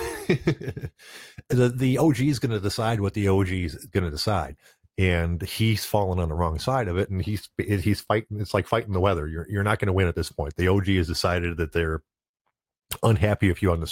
the, the OG is going to decide what the OG is going to decide. And he's fallen on the wrong side of it, and he's he's fighting. It's like fighting the weather. You're you're not going to win at this point. The OG has decided that they're unhappy with you on this